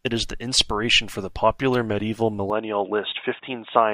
It is the inspiration for the popular medieval millennial list Fifteen Signs